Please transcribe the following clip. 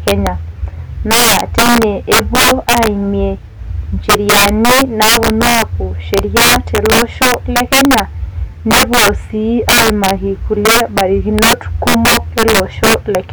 kenya naa teine epuo aaimie incheriani naapuonu aaaku sheria telooosho le kenya nepuo sii aimaki kulie barakinot kumok ele osho le